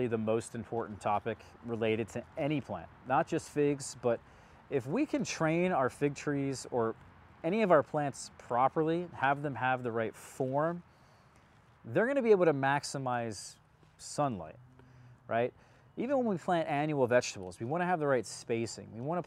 the most important topic related to any plant, not just figs, but if we can train our fig trees or any of our plants properly, have them have the right form, they're gonna be able to maximize sunlight, right? Even when we plant annual vegetables, we wanna have the right spacing. We wanna